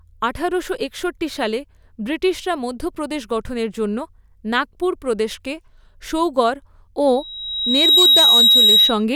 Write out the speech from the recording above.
আঠারোশো একষট্টি সালে ব্রিটিশরা মধ্য প্রদেশ গঠনের জন্য নাগপুর প্রদেশকে সৌগর ও নেরবুদ্দা অঞ্চলের সঙ্গে